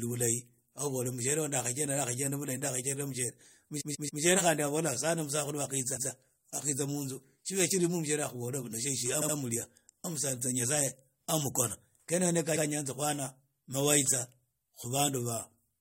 bulahi na ubola mushiere wobo ndali ndakhajenda bulahi ndakhajenda mushiere mushuere na akhabola sande musakhulu wakhaitsa munzu shibe shiri mu mushiere yakhabola ureshie tsia mulia aah musanditsa nyasaye a mukhona kene khanyanza khuhana mawaidha khu bandu b